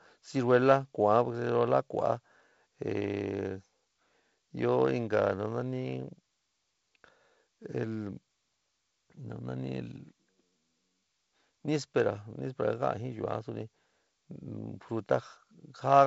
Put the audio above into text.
ciruela kuaán, ciruela kua'a ehh ɨó inka nanani nanani el níspero, níspero ka'an jin yuán suni fruta jaá